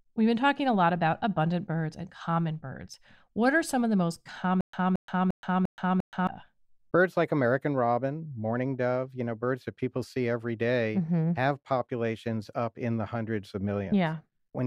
We've been talking a lot about abundant birds and common birds. What are some of the most common Canada? Birds like American robin, mourning dove, you know, birds that people see every day mm-hmm. have populations up in the hundreds of millions. Yeah. When